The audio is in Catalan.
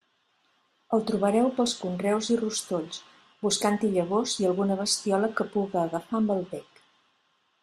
El trobareu pels conreus i rostolls buscant-hi llavors i alguna bestiola que puga agafar amb el bec.